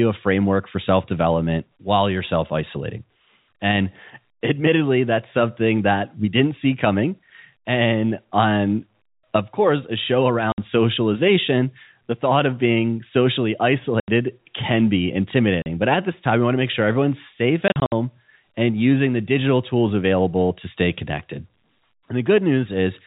you a framework for self development while you're self isolating. And admittedly, that's something that we didn't see coming. And on, of course, a show around socialization, the thought of being socially isolated can be intimidating. But at this time, we want to make sure everyone's safe at home and using the digital tools available to stay connected. And the good news is,